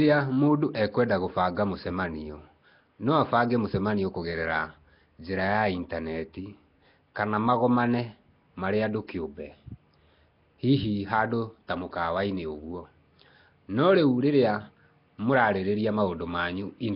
Rĩrĩa mũndũ ekwenda gũbanga mũcemanio, no abange mũcemanio kũgerera njĩra ya intaneti kana magomane marĩ andũ kĩũmbe, hihi handũ ta mũkawa-inĩ ũguo. No rĩu rĩrĩa mũrarĩrĩa maũndũ manyu